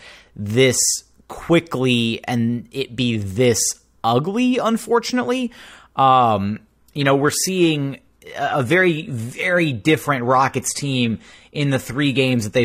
this quickly and it be this ugly, unfortunately. Um, you know, we're seeing a very, very different Rockets team in the three games that they've